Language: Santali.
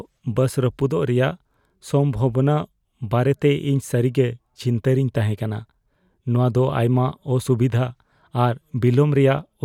ᱵᱟᱥ ᱨᱟᱹᱯᱩᱫᱚᱜ ᱨᱮᱭᱟᱜ ᱥᱚᱢᱵᱷᱟᱵᱚᱱᱟ ᱵᱟᱨᱮᱛᱮ ᱤᱧ ᱥᱟᱹᱨᱤ ᱜᱮ ᱪᱤᱱᱛᱟᱹ ᱨᱮᱧ ᱛᱟᱦᱮᱸ ᱠᱟᱱᱟ; ᱱᱚᱶᱟ ᱫᱚ ᱟᱭᱢᱟ ᱚᱥᱩᱵᱤᱫᱷᱟ ᱟᱨ ᱵᱤᱞᱚᱢ ᱨᱮᱭᱟᱜ